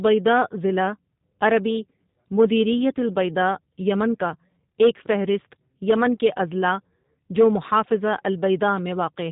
البیضاء ضلع عربی مديرية البيضاء یمن کا ایک فہرست یمن کے اضلاع جو محافظہ البیضاء میں واقع